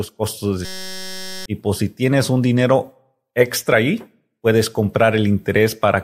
tus costos de y pues si tienes un dinero extra ahí, puedes comprar el interés para